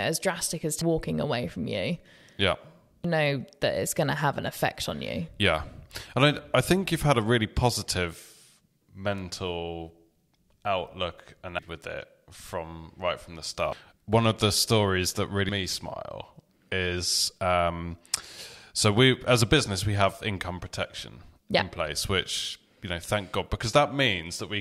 as drastic as walking away from you, yeah, know that it's going to have an effect on you. Yeah, and I, I think you've had a really positive mental outlook and with it from right from the start. one of the stories that really me smile is um, so we as a business we have income protection yeah. in place, which you know thank God because that means that we